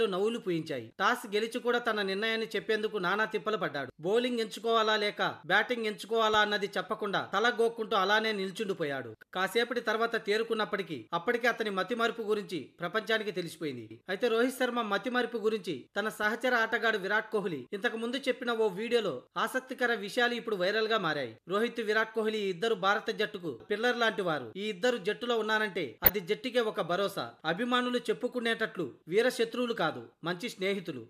నవ్వులు పూయించాయి టాస్ గెలిచి కూడా తన నిర్ణయాన్ని చెప్పేందుకు నానా తిప్పలు పడ్డాడు బౌలింగ్ ఎంచుకోవాలా లేక బ్యాటింగ్ ఎంచుకోవాలా అన్నది చెప్పకుండా తల గోక్కుంటూ అలానే నిల్చుండిపోయాడు కాసేపటి తర్వాత చేరుకున్నప్పటికీ అప్పటికే అతని మార్పు గురించి ప్రపంచానికి తెలిసిపోయింది అయితే రోహిత్ శర్మ మతి మార్పు గురించి తన సహచర ఆటగాడు విరాట్ కోహ్లీ ఇంతకు ముందు చెప్పిన ఓ వీడియోలో ఆసక్తికర విషయాలు ఇప్పుడు వైరల్ గా మారాయి రోహిత్ విరాట్ కోహ్లీ ఇద్దరు భారత జట్టుకు పిల్లర్ లాంటి వారు ఈ ఇద్దరు జట్టులో ఉన్నారంటే అది జట్టుకే ఒక భరోసా అభిమానులు చెప్పుకునేటట్లు వీర శత్రువులు కాదు మంచి స్నేహితులు